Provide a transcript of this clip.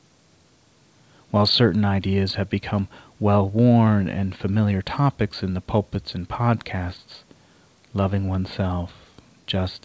While certain ideas have become well worn and familiar topics in the pulpits and podcasts, loving oneself,